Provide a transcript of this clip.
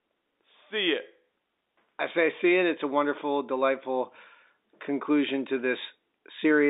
See it. I say see it. It's a wonderful, delightful conclusion to this series